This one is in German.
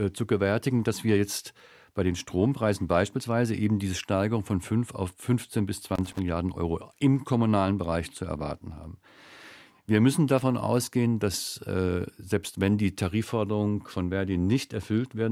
äh zu gewärtigen, dass wir jetzt bei den Strompreisen beispielsweise eben diese Steigerung von 5 auf 15 bis 20 Milliarden Euro im kommunalen Bereich zu erwarten haben. Wir müssen davon ausgehen, dass äh, selbst wenn die Tarifforderungen von Verdi nicht erfüllt werden,